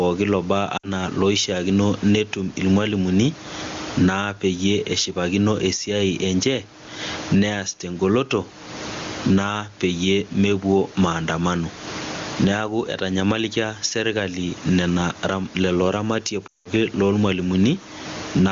pooki lobaa anaa loishaakino pee etum ilmwalimuni, naa peyie eshipakino esiai enche, neas te engoloto naa peyie mepuo maaandamano, neaku etanyamalikia serkali nena lelo ramatie pooki loolmwalimuni